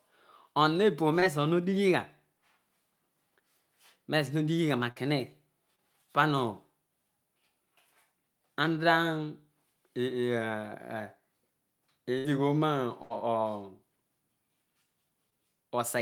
onon ebooro ezoor hodighi gha mezoor nodighigha roke hegh pamo ana tan eedighoroa oseghe